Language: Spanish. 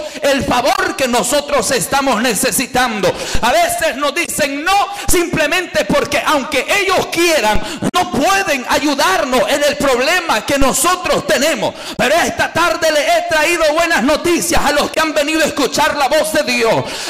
el favor que nosotros estamos necesitando. A veces nos dicen no simplemente porque aunque ellos quieran, no pueden ayudarnos en el proyecto que nosotros tenemos. Pero esta tarde le he traído buenas noticias a los que han venido a escuchar la voz de Dios.